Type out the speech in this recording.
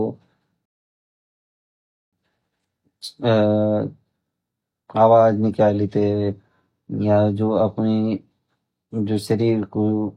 आवाज़ निकाल के या जो अपनी शरीर कु